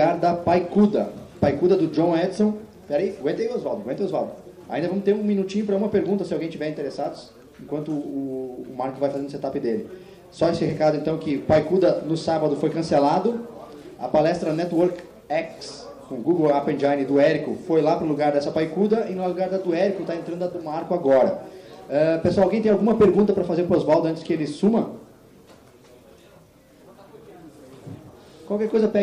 da Paicuda. Paicuda do John Edson. Peraí, aguenta aí, Oswaldo, aguenta aí, Oswaldo. Ainda vamos ter um minutinho para uma pergunta, se alguém tiver interessado, enquanto o, o Marco vai fazendo o setup dele. Só esse recado, então, que Paicuda, no sábado, foi cancelado. A palestra Network X, com Google App Engine do Érico, foi lá para o lugar dessa Paicuda, e no lugar da do Érico está entrando a do Marco agora. Uh, pessoal, alguém tem alguma pergunta para fazer para o Oswaldo antes que ele suma? Qualquer coisa, peguem